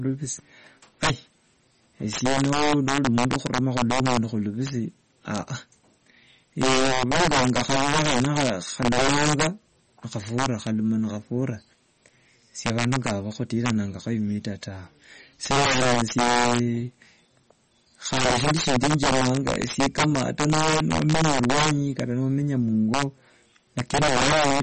lubhisi. nori mundu wokhurema khulwomu nende khulubisi ori nga habeba hene halumanga ni hafurayo, haluma ni hafurayo, esye abandu nga avo sikhutirananga imita tawe! khandi shindu shindi njamanga esye kata niwari wamenya erwanyi kata niwamenya mungo lakini lano no-